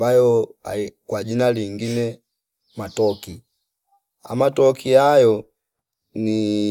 ambayo ai kwa jina lingine matoki, amatoki ayo ni